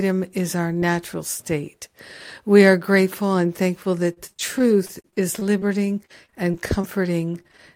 is our natural state. We are grateful and thankful that the truth is liberating and comforting